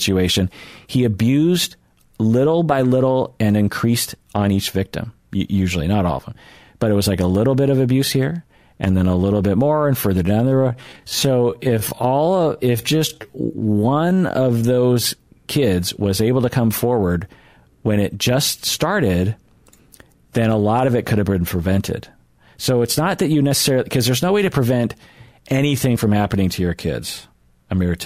situation, he abused little by little and increased on each victim, usually, not all of them. But it was like a little bit of abuse here and then a little bit more and further down the road. So if all of, if just one of those kids was able to come forward when it just started, then a lot of it could have been prevented. So it's not that you necessarily because there's no way to prevent anything from happening to your kids. I'm here to